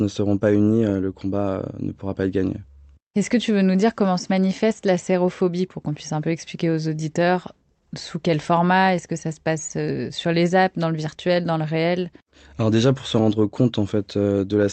ne seront pas unies, le combat ne pourra pas être gagné. Est-ce que tu veux nous dire comment se manifeste la sérophobie pour qu'on puisse un peu expliquer aux auditeurs sous quel format Est-ce que ça se passe euh, sur les apps, dans le virtuel, dans le réel Alors déjà, pour se rendre compte en fait euh, de la